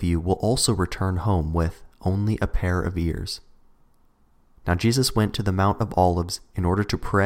you will also return home with only a pair of ears. Now Jesus went to the Mount of Olives in order to pray